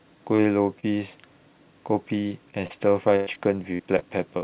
Kuih Lopes Kopi and Stir Fry Chicken with Black Pepper